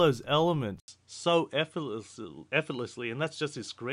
those elements so effortless, effortlessly, and that's just his